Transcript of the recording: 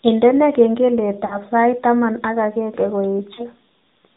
Indene kengeletab sait taman ak agenge ngoeche